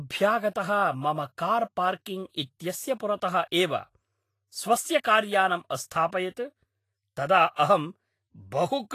अभ्यागतः मम car parking इत्यस्य पुरतः एव स्वस्य कार्यानम् अस्थापयत् तदा अहं बहु